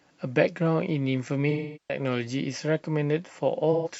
A background in information technology is recommended for all